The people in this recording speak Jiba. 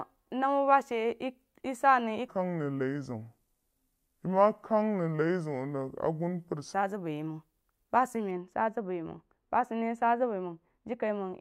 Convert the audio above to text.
nəm jiri jana kəi